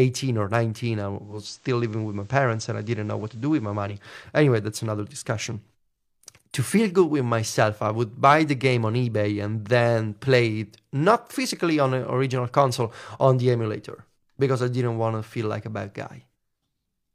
18 or 19. I was still living with my parents and I didn't know what to do with my money. Anyway, that's another discussion. To feel good with myself, I would buy the game on eBay and then play it, not physically on an original console, on the emulator because I didn't want to feel like a bad guy.